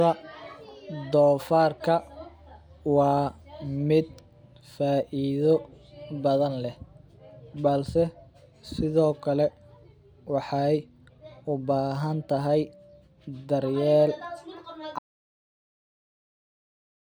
doofarka waa mid faaida badan leh, balse sido kale waxeey ubahan tahay daryeel